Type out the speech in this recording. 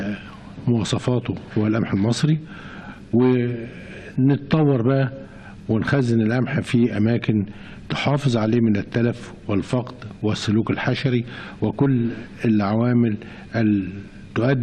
مواصفاته هو القمح المصري ونتطور بقى ونخزن القمح في اماكن تحافظ عليه من التلف والفقد والسلوك الحشري وكل العوامل